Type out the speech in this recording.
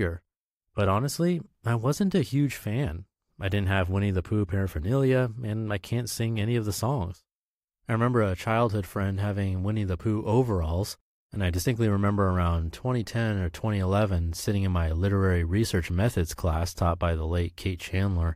But honestly, I wasn't a huge fan. I didn't have Winnie the Pooh paraphernalia, and I can't sing any of the songs. I remember a childhood friend having Winnie the Pooh overalls, and I distinctly remember around 2010 or 2011 sitting in my literary research methods class taught by the late Kate Chandler.